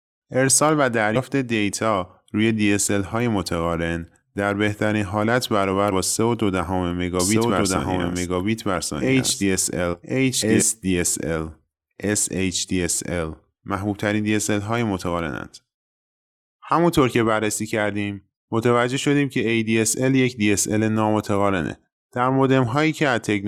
ارسال و دریافت دیتا روی DSL های متقارن در بهترین حالت برابر با 3.2 دهم مگابیت بر ثانیه است. HDSL, SDSL, SHDSL محبوبترین DSL های متقارنند. همونطور که بررسی کردیم متوجه شدیم که ADSL یک DSL نامتقارنه در مودم هایی که از